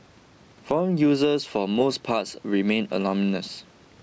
forum users for most parts remain anonymous